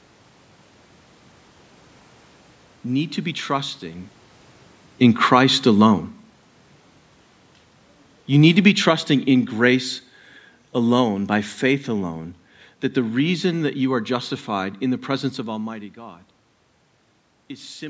need to be trusting in Christ alone you need to be trusting in grace alone, by faith alone, that the reason that you are justified in the presence of Almighty God is